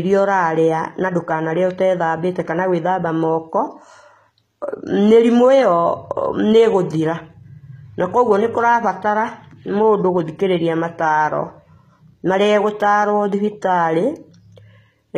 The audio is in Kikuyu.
iria ũrarĩa na ndũkanarĩe ũteethambĩte kana gwĩthamba moko, mĩrimũ ĩyo nĩ ĩgũthira. Na kwoguo nĩ kũrabatara mũndũ gũthikĩrĩria mataaro marĩa egũtaarwo thibitarĩ